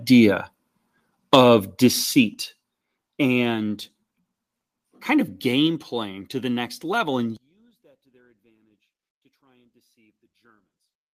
idea of deceit and kind of game playing to the next level and use that to their advantage to try and deceive the Germans.